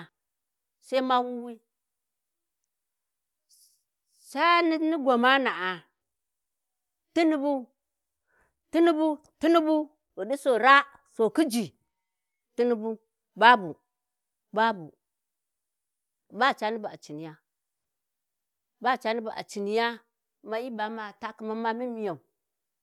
sai ma wuwi cani ni gwamana'a Tunibu, Tunibu, Tunibu ghi ɗi sau raa sau khijji Tunibu babu, babu, ba cani bu a ciniya. Ba cani bu a ciniya mayi ba ma taa kaman ma mamiyau